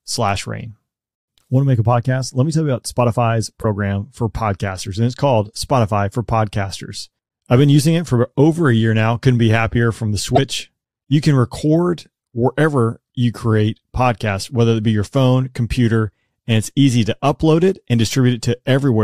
slash rain. Want to make a podcast? Let me tell you about Spotify's program for podcasters, and it's called Spotify for Podcasters. I've been using it for over a year now. Couldn't be happier from the switch. You can record wherever you create podcasts, whether it be your phone, computer, and it's easy to upload it and distribute it to everywhere